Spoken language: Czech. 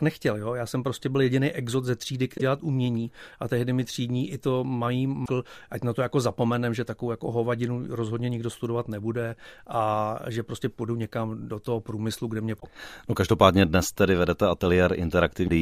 nechtěl. Jo? Já jsem prostě byl jediný exot ze třídy, který dělat umění a tehdy mi třídní i to mají matce řekl, ať na to jako zapomenem, že takovou jako hovadinu rozhodně nikdo studovat nebude a že prostě půjdu někam do toho průmyslu, kde mě No každopádně dnes tedy vedete ateliér interaktivních médií